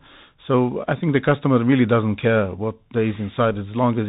Right. So I think the customer really doesn't care what there is inside as long as